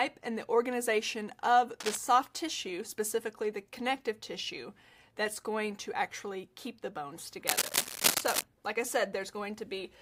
and the organization of the soft tissue, specifically the connective tissue, that's going to actually keep the bones together. So, like I said, there's going to be